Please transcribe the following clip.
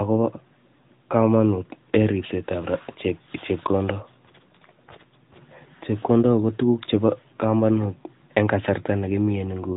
akobo komonut en ripset ap chepkondok. Chepkondok ko tuguk chebo komonut en kasarta ne kimii en nguni.